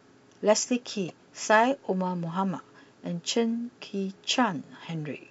Leslie Kee Syed Omar Mohamed and Chen Kezhan Henri